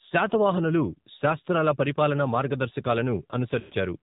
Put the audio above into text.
శాతవాహనులు శాస్త్రాల పరిపాలన మార్గదర్శకాలను అనుసరించారు.